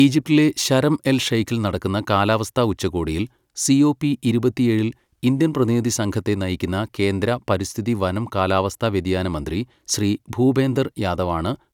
ഈജിപ്തിലെ Sharm el ഷൈഖിൽ നടക്കുന്ന കാലാവസ്ഥാ ഉച്ചകോടിയിൽ സി ഓ പി ഇരുപത്തിയേഴിൽ ഇന്ത്യൻ പ്രതിനിധി സംഘത്തെ നയിക്കുന്ന കേന്ദ്ര പരിസ്ഥിതി, വനം, കാലാവസ്ഥാ വ്യതിയാന മന്ത്രി ശ്രീ ഭൂപേന്ദർ യാദവാണ്